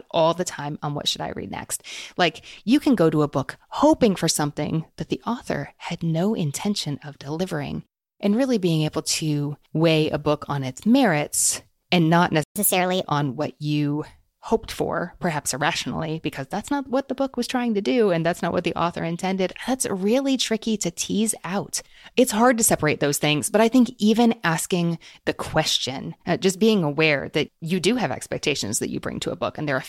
all the time on What Should I Read Next? Like, you can go to a book hoping for something that the author had no intention of delivering. And really being able to weigh a book on its merits and not necessarily on what you hoped for, perhaps irrationally, because that's not what the book was trying to do and that's not what the author intended. That's really tricky to tease out. It's hard to separate those things, but I think even asking the question, uh, just being aware that you do have expectations that you bring to a book and they're